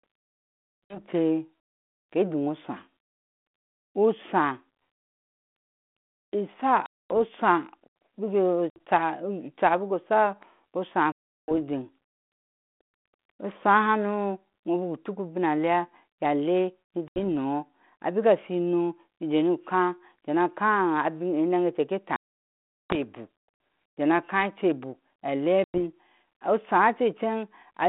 inte ke doŋ osháa osháá asháá osháá bik ocha o ocha bik oshar osháá adaŋ osáá haná wú bik u tuk alea a la na anɔɔ abik a shi ino ije ni káá abi akáá ece isw a bin eneŋ ateh ke taŋ ibu ajeria alea abin, oshaa ce incheg